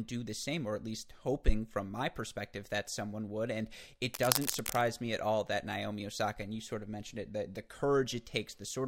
do the same or at least hoping from my perspective that someone would and it doesn't surprise me at all that Naomi Osaka and you sort of mentioned it the, the courage it takes the sort